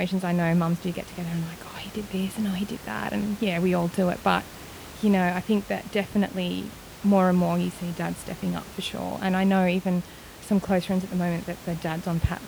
I know mums do get together and like, oh, he did this and oh, he did that. And yeah, we all do it. But you know, I think that definitely more and more you see dads stepping up for sure. And I know even some close friends at the moment that the dad's on pat